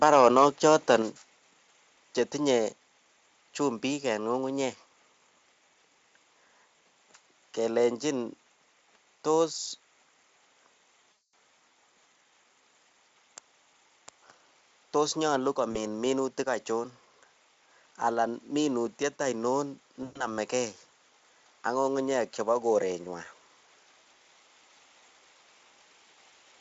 imbaronok choton che tinye chumbik en mbaronok kelejin tos nyoluu komin minutik achon ana minutiet ainon nomegee ak ng'ung'unyek chebo korenywan